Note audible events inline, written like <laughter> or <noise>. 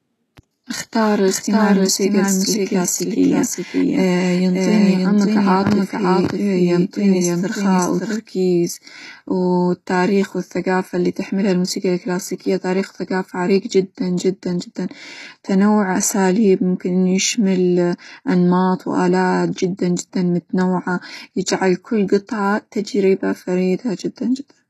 أختار لاستماع الموسيقي-الس- الكلاسيكية، <hesitation> ينطيني عمق عاطفي، <hesitation> ينطيني استرخاء، وتركيز، والتاريخ، والثقافة اللي تحملها الموسيقى الكلاسيكية تاريخ، وثقافة عريق جدًا جدًا جدًا، تنوع أساليب ممكن إنه يشمل <hesitation> أنماط، وآلات جدًا جدًا متنوعة، يجعل كل قطعة تجربة فريدة جدًا جدًا.